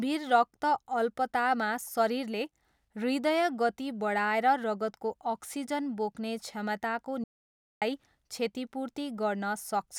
रक्तअल्पतामा शरीरले हृदय गति बढाएर रगतको अक्सिजन बोक्ने क्षमताको क्षतिपूर्ति गर्न सक्छ।